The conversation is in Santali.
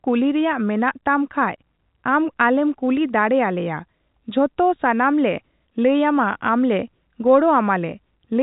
ᱠᱩᱞᱤ ᱨᱮᱭᱟᱜ ᱢᱮᱱᱟᱜ ᱛᱟᱢ ᱠᱷᱟᱡ ᱟᱢ ᱟᱞᱮᱢ ᱠᱩᱞᱤ ᱫᱟᱲᱮ ᱟᱞᱮᱭᱟ ᱡᱷᱚᱛᱚ ᱥᱟᱱᱟᱢ ᱞᱮ ᱞᱟᱹᱭ ᱟᱢᱟ ᱟᱢ ᱞᱮ ᱜᱚᱲᱚ ᱟᱢᱟᱞᱮ ,